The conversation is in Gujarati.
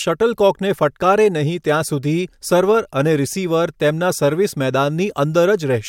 શટલકોકને ફટકારે નહીં ત્યાં સુધી સર્વર અને રિસીવર તેમના સર્વિસ મેદાનની અંદર જ